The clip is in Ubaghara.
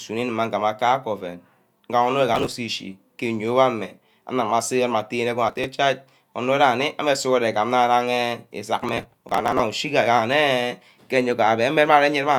nsunkr mma, nguburu kake ouen igaha onor, igaha onor useh useh ke eyio wammeh anor aguma atteh chai onkr gamin amah sughauren ijagha nuna isack meh, igana-na ishiga, igaha neh ke eyio igamabe ayi gba